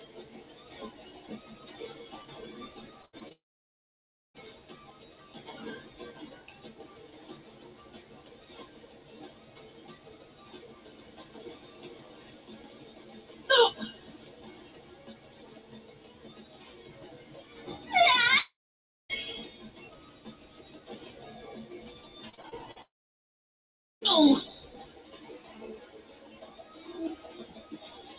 Oh!